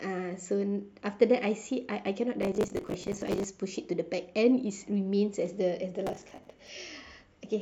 uh so after that I see I I cannot digest the question so I just push it to the back and is remains as the as the last card okay